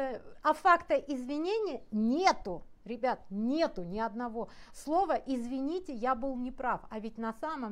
э, а факта извинения нету, Ребят, нету ни одного слова «извините, я был неправ». А ведь на самом